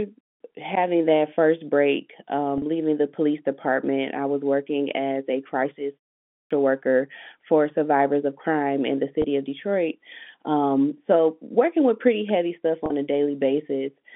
having that first break, um, leaving the police department, I was working as a crisis social worker for survivors of crime in the city of Detroit. Um, so, working with pretty heavy stuff on a daily basis.